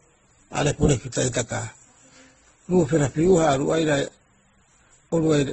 Are porepita hitaka ruuperapiu'aha oru aira